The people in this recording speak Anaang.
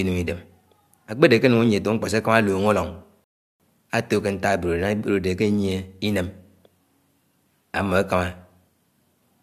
añye akúd ntè ànùng akòn alí anyón tuóhó-tuóhó-tuóhó. adàká nyén ké ntié àmó àkedáhá dé ànùng alí nyóng. aliligwó nyèm ãnyòng alúd ntie nte ànám nté alà bùlé amà biẽlẽ. Usùk ágwó mmòdẽ ewó ñtoóm nná abibiélé àmá àchéd ùkéed ùsuo iwo ntoom na ánùng eba àté mmóng-mmóng mán átode atiè nté mmõd nté mmód eteme anye enim. ùsúk ekàmá ùkéed, ùsùk ágwo ikámá-ikámá ùkeéd, ùsúk èkámá m̃kpáng ésió kéed. ewo ntoom dode ema etuguọ ìsìn. ékpáng ètó-idé étúak ntòk mkpo sé àtáng àlóng ké esió afeté adẽ atá bómó ìlongo mkpó mm̃ód nángá etãbã